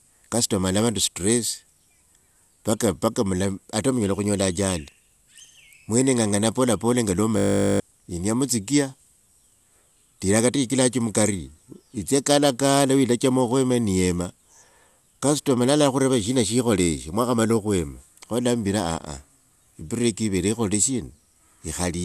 customer alava nende stress, mpaka, mpaka mla, ata munyela khunyola ajali. Mwene ng'ang'ana polepole nga lwomanyire. Iniamo tsi gear, tira kata e clutch mukari, itsie kalakala wilachama okhwema ni yema, customer nala khureva shina shikholeshe, mwakhamala khwema, olambira aah aah break ivere nekholre shina ikhalishe